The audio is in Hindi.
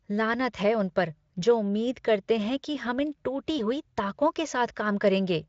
लानत है उन पर जो उम्मीद करते हैं कि हम इन टूटी हुई ताकों के साथ काम करेंगे।